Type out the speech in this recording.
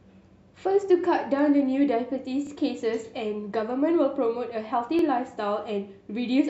first to cut down on new diabetes cases and Government will promote a healthy lifestyle and reduce